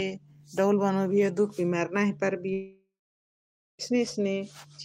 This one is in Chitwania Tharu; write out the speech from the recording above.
दौल बनोबिया दुख्बिमार नाही कर्बिय एसने यसेने